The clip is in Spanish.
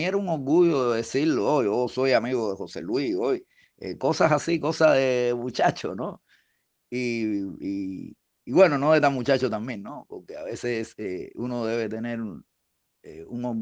era un orgullo decirlo, hoy oh, yo soy amigo de José Luis, hoy eh, cosas así, cosas de muchacho, ¿no? Y, y, bueno, no de tan muchacho también, ¿no? Porque a veces eh, uno debe tener eh, un